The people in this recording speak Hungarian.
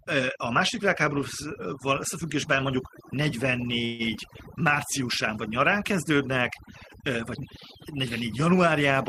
a második világháborúval összefüggésben mondjuk 44 márciusán vagy nyarán kezdődnek, vagy 44 januárjában,